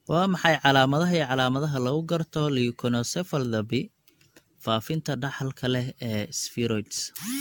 Waa maxay calaamadaha iyo calaamadaha lagu garto leukoencephalopathy faafinta dhaxalka leh ee spheroids?